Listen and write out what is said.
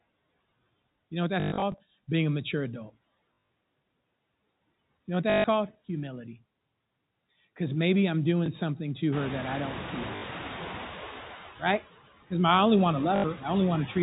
You know what that's called? Being a mature adult. You know what that's called? Humility. Because maybe I'm doing something to her that I don't see. Right? Because I only want to love her, I only want to treat